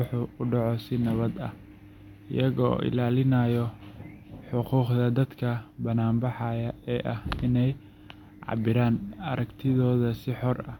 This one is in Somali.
u dhaco si nabad ah, iyaga oo ilaalinaya xuquuqda dadka bannaanbaxaya ee ah inay cabbiraan aragtidooda si xor ah.